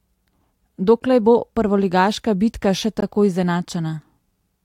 Doklej bo prvoligaška bitka še tako izenačena?